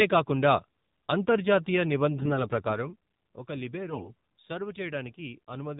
అంతేకాకుండా, అంతర్జాతీయ నిబంధనల ప్రకారం, ఒక లిబేరో సర్వ్ చేయడానికి